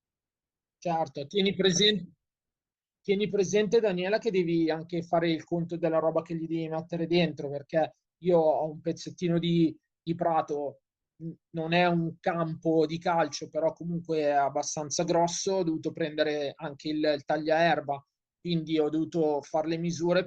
Certo, tieni presente, tieni presente, Daniela, che devi anche fare il conto della roba che gli devi mettere dentro, perché io ho un pezzettino di, di prato, n- non è un campo di calcio, però comunque è abbastanza grosso, ho dovuto prendere anche il, il tagliaerba, quindi ho dovuto fare le misure